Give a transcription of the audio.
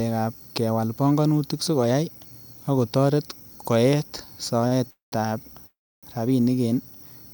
ab kewal pongonutik sikoyai ak kotoret koyeet soetab rabinik en